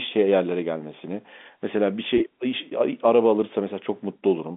şey yerlere gelmesini mesela bir şey iş- araba alırsa mesela çok mutlu olurum.